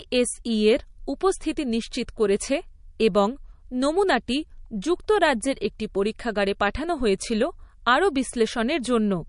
বিএসইর উপস্থিতি নিশ্চিত করেছে এবং নমুনাটি যুক্তরাজ্যের একটি পরীক্ষাগারে পাঠানো হয়েছিল আরও বিশ্লেষণের জন্য।